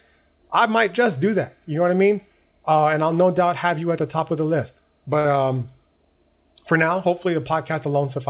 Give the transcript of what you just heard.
I might just do that. You know what I mean? Uh, and I'll no doubt have you at the top of the list. But um, for now, hopefully the podcast alone